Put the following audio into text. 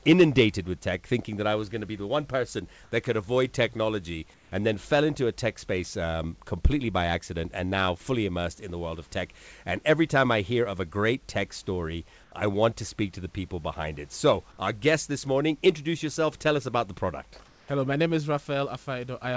inundated with tech, thinking that I was going to be the one person that could avoid technology, and then fell into a tech space um, completely by accident, and now fully immersed in the world of tech. And every time I hear of a great tech story, I want to speak to the people behind it. So, our guest this morning, introduce yourself, tell us about the product. Hello, my name is Rafael Afaido. I am